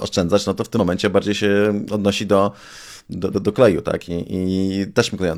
oszczędzać, no to w tym momencie bardziej się odnosi do do, do, do kleju, tak, i, i taśmy klejącej.